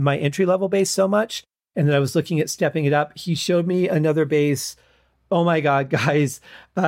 my entry level bass so much and that I was looking at stepping it up. He showed me another bass. Oh my God, guys.